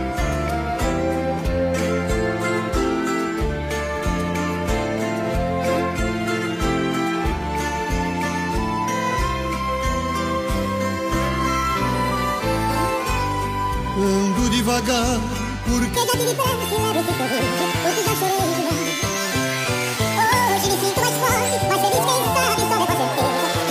já tive pressa e levo esse sorriso, que já chorei demais. Hoje me sinto mais forte, mais feliz, quem sabe só levo a certeza de